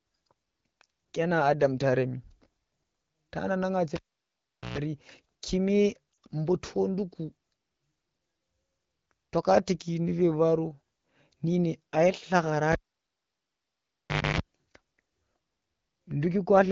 dyenan a damtaremi tana na nga chim buu to nduku to ka tuki nu Ve Varo nune ai lakhara ndukiku a